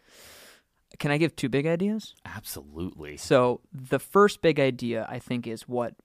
can i give two big ideas absolutely so the first big idea i think is what